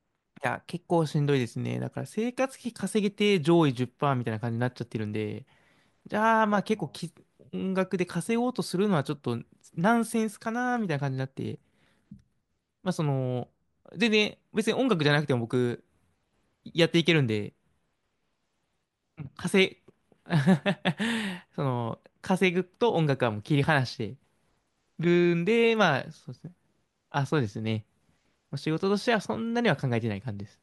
いや、結構しんどいですね。だから生活費稼げて上位10%みたいな感じになっちゃってるんで、じゃあ、まあ結構き、音楽で稼ごうとするのはちょっとナンセンスかなみたいな感じになって、まあその、全然別に音楽じゃなくても僕やっていけるんで、稼い、その、稼ぐと音楽はもう切り離してるんで、まあそうですね。あ、そうですね。仕事としてはそんなには考えてない感じです。